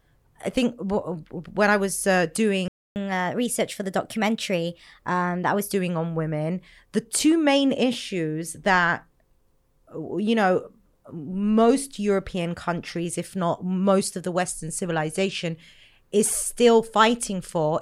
I think w- when I was uh, doing uh, research for the documentary um, that I was doing on women, the two main issues that, you know, most European countries, if not most of the Western civilization, is still fighting for